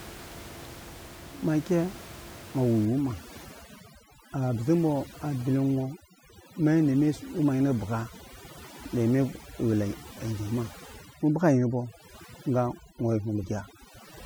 mo kye awo na ma so mo ba ri ate ga ba bo mo kye ba shi